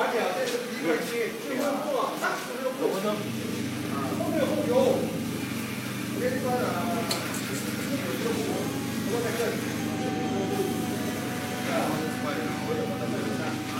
点这是第一期，今天过了，五分钟，后面别说了。